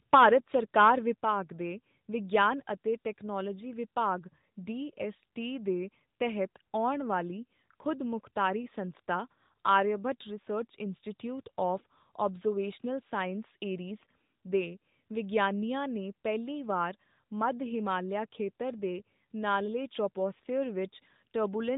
ਭਾਰਤ ਸਰਕਾਰ ਵਿਭਾਗ ਦੇ ਵਿਗਿਆਨ ਅਤੇ ਟੈਕਨੋਲੋਜੀ ਵਿਭਾਗ ਡੀ ਐੱਸ ਟੀ ਦੇ ਤਹਿਤ ਆਉਣ ਵਾਲੀ ਖੁਦਮੁਖਤਾਰੀ ਸੰਸਥਾ Aryabhatta research institute of observational sciences ARIES ਦੇ ਵਿਗਿਆਨੀਆਂ ਨੇ ਪਹਿਲੀ ਵਾਰ ਮੱਧ ਹਿਮਾਲਿਆ ਖੇਤਰ ਦੇ ਨਾਲਲੇ ਟਰੋਪੋਸਫ਼ੀਅਰ ਵਿੱਚ ਟਰਬਿਉਲੈਂਸ